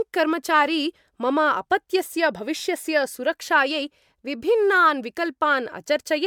कर्मचारी मम अपत्यस्य भविष्यस्य सुरक्षायै विभिन्नान् विकल्पान् अचर्चयत्